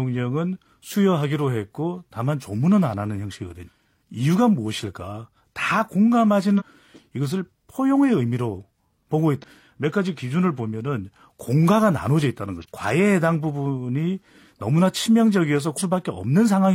대통령은 수여하기로 했고 다만 조문은 안 하는 형식이거든요. 이유가 무엇일까? 다 공감하지는 이것을 포용의 의미로 보고 몇 가지 기준을 보면은 공가가 나눠져 있다는 과에 해당 부분이 너무나 치명적이어서 수밖에 없는